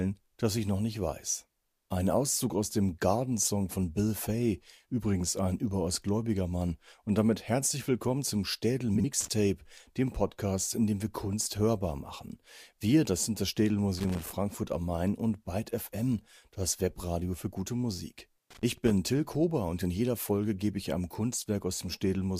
das ich noch nicht weiß. Ein Auszug aus dem Garden Song von Bill Fay, übrigens ein überaus gläubiger Mann. Und damit herzlich willkommen zum Städel Mixtape, dem Podcast, in dem wir Kunst hörbar machen. Wir, das sind das Städel Museum in Frankfurt am Main und Byte FM, das Webradio für gute Musik. Ich bin Till Kober und in jeder Folge gebe ich einem Kunstwerk aus dem Städel